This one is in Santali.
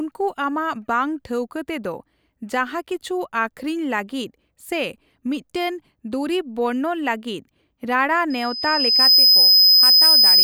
ᱩᱱᱠᱩ ᱟᱢᱟᱜ ᱵᱟᱝ ᱴᱷᱟᱹᱣᱠᱟᱹ ᱛᱮᱫ ᱡᱟᱦᱟᱸ ᱠᱤᱪᱷᱩ ᱟᱹᱠᱷᱤᱨᱤᱧ ᱞᱟᱹᱜᱤᱫ ᱥᱮ ᱢᱤᱫᱴᱟᱝ ᱫᱚᱨᱤᱵᱽ ᱵᱚᱨᱱᱚᱱ ᱞᱟᱹᱜᱤᱫ ᱨᱟᱲᱟ ᱱᱮᱣᱛᱟ ᱞᱮᱠᱟᱛᱮ ᱠᱚ ᱦᱟᱛᱟᱣ